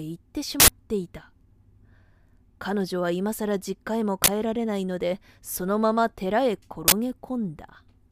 行ってしまっていた彼女は今さら実家へも帰られないのでそのまま寺へ転げ込んだ